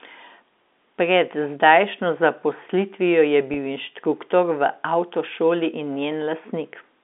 Pred zdajšnjo zaposlitvijo je bil inštruktor v avtošoli in njen lastnik.